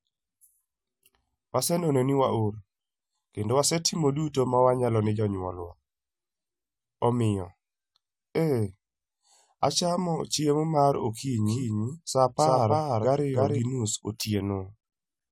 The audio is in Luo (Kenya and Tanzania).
Waseneno ni waol, kendo wasetimo duto mwanyalo ne jonyuolwa, omiyo, ee, achamo chiemo mar okinyi sa apar gariyo gi nus otieno.